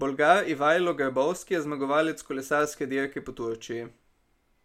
Bolgar Ivajlo Grabovski je zmagovalec kolesarske Dirke po Turčiji.